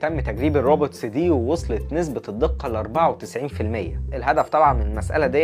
تم تجريب الروبوتس دي ووصلت نسبه الدقه ل 94% الهدف طبعا من المساله